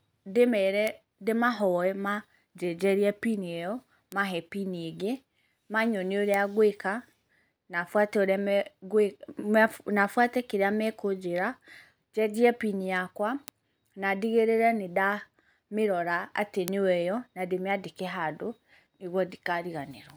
ndĩmahoe majenjerie PIN ĩyo mahe PIN ĩngi manyonie urĩa ngwĩka na bũate kĩrĩa makũnjĩra njenjie PIN yakwa na ndĩgĩrĩre nĩ ndamirora atĩ nĩyo ĩyo na ndĩmĩandĩke handũ nĩguo ndikariganĩrwo.